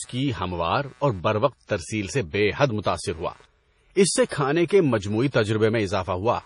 کی ہموار اور بروقت ترسیل سے بے حد متاثر ہوا، اس سے کھانے کے مجموعی تجربے میں اضافہ ہوا۔